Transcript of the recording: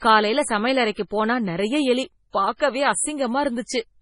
காலையில் சமையலறைக்கு போனா நிறைய எலி, பாக்கவே அசிங்கமா இருந்துச்சு.